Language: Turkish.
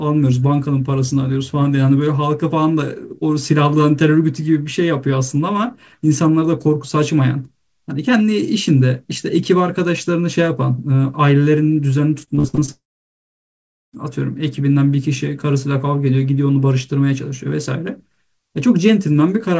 almıyoruz bankanın parasını alıyoruz falan diye. Yani böyle halka falan da o silahlı hani terör örgütü gibi bir şey yapıyor aslında ama insanlara da korku saçmayan. Hani kendi işinde işte ekip arkadaşlarını şey yapan, e, ailelerinin düzenli tutmasını atıyorum ekibinden bir kişi karısıyla kavga ediyor gidiyor onu barıştırmaya çalışıyor vesaire. E, çok centilmen bir